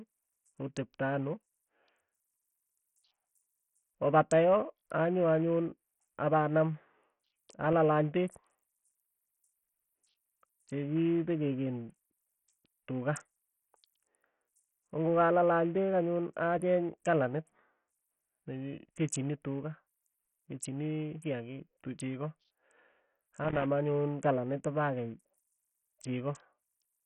kotepto ano, kopata yo, anyo anyun apanam alalany peek, chekipekekeen tuka, kong'okokalany peek anyun, acheng kalanit nee kikechini tuka, kechini kiakiik tu cheko, anam anyun kalanit pakei cheko,